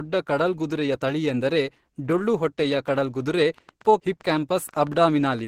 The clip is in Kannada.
ದೊಡ್ಡ ಕಡಲ್ಗುದುರೆಯ ತಳಿಯೆಂದರೆ ಡೊಳ್ಳು ಹೊಟ್ಟೆಯ ಕಡಲ್ಗುದುರೆ ಹಿಪ್ಪೋಕ್ಯಾಂಪಸ್ ಅಬ್ಡಾಮಿನಾಲಿಸ್